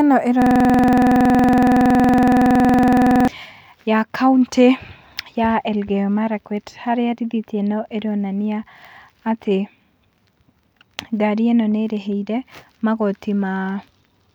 ĩno ya kauntĩ ya Elgio marakwet harĩa rĩthiti ĩno ĩranania atĩ ngari ĩno nĩ ĩrĩhĩire magoti ma